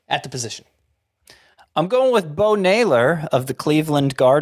at the position. I'm going with Bo Naylor of the Cleveland